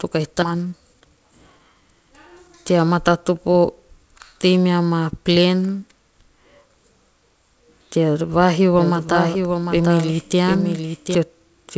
to kahi noman. tea matatopo. tei mea maa'plan'tea vaa hio vamataa a'family'tean